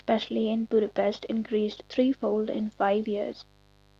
especially in Budapest, increased threefold in five years.